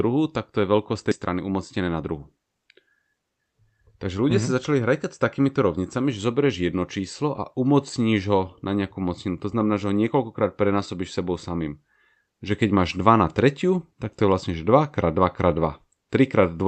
druhu, tak to je veľkosť strany umocnené na druhu. Takže ľudia mm-hmm. sa začali hrajkať s takýmito rovnicami, že zoberieš jedno číslo a umocníš ho na nejakú mocninu. To znamená, že ho niekoľkokrát prenásobíš sebou samým. Že keď máš 2 na tretiu, tak to je vlastne že 2 krát 2 x 2. 3 krát